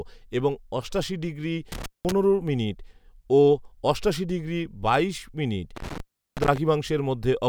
এবং অষ্টাশি ডিগ্রি পনেরো মিনিট ও অষ্টাশি ডিগ্রি বাইশ মিনিট দ্রাঘিমাংশের মধ্যে